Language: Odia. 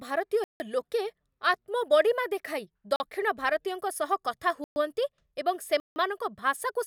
ଭାରତୀୟ ଲୋକେ ଆତ୍ମବଡ଼ିମା ଦେଖାଇ ଦକ୍ଷିଣ ଭାରତୀୟଙ୍କ ସହ କଥା ହୁଅନ୍ତି ଏବଂ ସେମାନଙ୍କ ଭାଷାକୁ